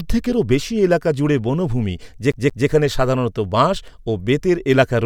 অর্ধেকেরও বেশি এলাকা জুড়ে বনভূমি, যেখানে সাধারণত বাঁশ ও বেতের এলাকা